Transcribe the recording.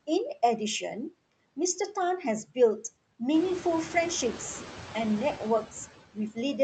in addition Mr Tan has built meaningful friendships and networks with